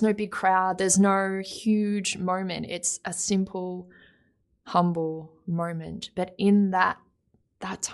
no big crowd, there's no huge moment. It's a simple, humble moment. But in that, that